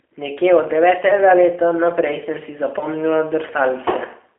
Nekje od devetega leta naprej sem si zapomnila drsalce.